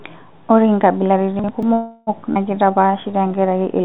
ore inkabilaritin kumok naa kitapaashi te nkaraki